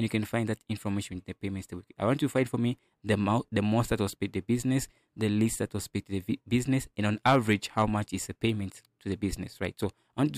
you can find that information in the payments table. I want you to find for me the amount, the most that was paid the business, the least that was paid to the business, and on average, how much is the payment to the business, right? So I want,